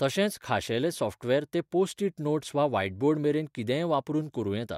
तशेंच खाशेलें सॉफ्टवेअर ते पोस्ट इट नोट्स वा व्हाइटबोर्ड मेरेन कितेंय वापरून करूं येता.